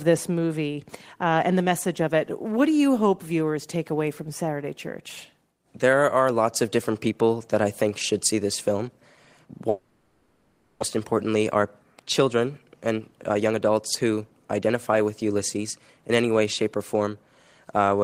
this movie uh, and the message of it. What do you hope viewers take away from Saturday Church? There are lots of different people that I think should see this film. most importantly, are children and uh, young adults who identify with Ulysses in any way, shape, or form, uh,